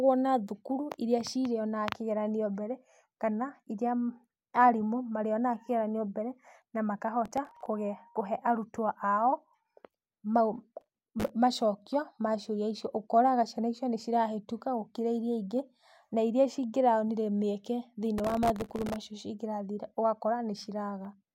na thukuru iria cirĩonaga kĩgeranio mbere kana iria arimũ marĩonaga kĩgeranio mbere na makahota kũge, kũhe arutwo ao macokio ma ciũria icio. Ũkoraga ciana icio nĩcirahĩtũka gũkĩra iria ingĩ, na iria cingĩronire mĩeke thĩiniĩ wa mathukuru macio cingĩrathire ũgakora nĩciraga.